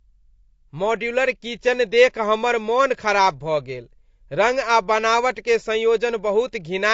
Modular kitchen देखि हमर मन खराब भऽ गेल। रङ्ग आ बनावट के संयोजन बहुत घिनायल